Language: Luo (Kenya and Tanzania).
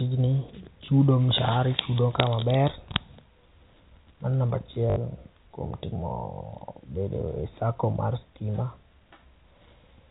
tijni, chudo mshahara ichudo kae mabe,r mano namba achiel kuom bedo e sacco mar stima